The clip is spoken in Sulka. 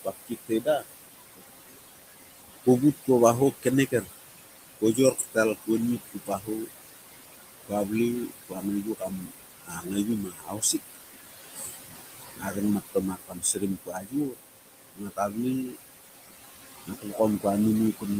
kua ktiek to edo, ko vut kuo va ho keneker. Ko yor ktal kuonit ku pa ho, kua vle, kua ngae gu kam a ngae gu ma hausik, a rengmat to mar kam srim kua yor, bgata vle, ngat vokong kua nunu kun